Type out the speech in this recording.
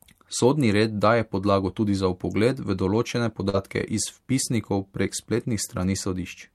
Sodni red daje podlago tudi za vpogled v določene podatke iz vpisnikov prek spletnih strani sodišč.